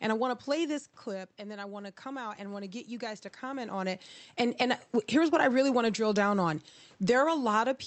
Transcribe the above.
And I want to play this clip and then I want to come out and want to get you guys to comment on it. And and here's what I really want to drill down on. There are a lot of